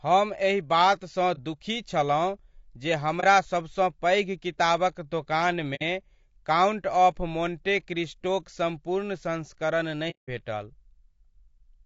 हम एहि बातसँ दुखी छलहुँ जे हमरा सबसँ पैघ किताबक दोकानमे "काउंट ऑफ मोंटे क्रिस्टो"क सम्पूर्ण संस्करण नहि भेटल।